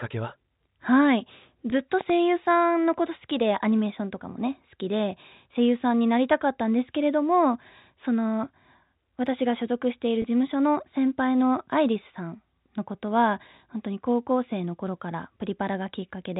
かけははいずっと声優さんのこと好きでアニメーションとかもね好きで声優さんになりたかったんですけれどもその私が所属している事務所の先輩のアイリスさんのことは本当に高校生の頃からプリパラがきっかけ